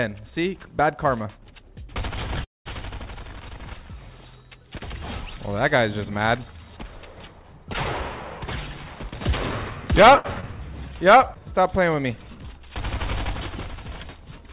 again. See? Bad karma. Well, oh, that guy's just mad. Yep. Yep. Stop playing with me.